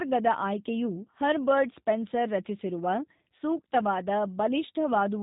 ಆಯ್ಕೆಯು Herbert Spencer ರಚಿಸಿರುವ ಸೂಕ್ತವಾದ ಬಲಿಷ್ಠವಾದವುಗಳ